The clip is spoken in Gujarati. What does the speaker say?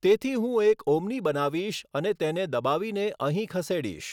તેથી હું એક ઓમ્ની બનાવીશ અને તેને દબાવીને અહીં ખસેડીશ.